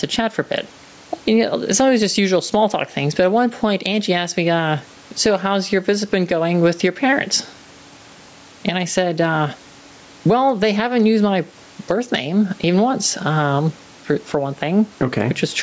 to chat for a bit. And, you know, it's always just usual small talk things. But at one point, Angie asked me, uh, "So how's your visit been going with your parents?" And I said, uh, well, they haven't used my birth name even once, um, for, for one thing. Okay. Which is